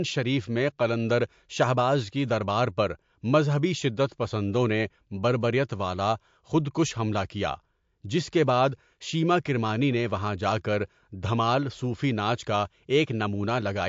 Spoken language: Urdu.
شریف میں قلندر شھباز کی دربار پر مذھبی شدت پسندوں نے بربریت والا خودکش حملہ کیا جس کے بعد شیما کرمانی نے وہاں جاکر دھمال صوفی ناچ کا ایک نمونہ لگائی